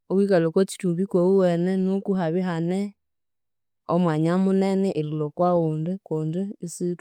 iwikalha okwakithumbi kw'owuwene nuku ihabya ihane omwanya munene erilhwa okwa ghundi kundi isithwa